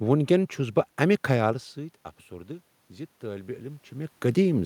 وٕنکین چھس بہٕ امہ خیالہٕ سۭتۍ افسردہ ز طٲلب علم چھِ مےٚ قدیم زانان.